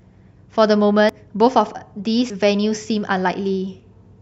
for the moment both of these venues seem unlikely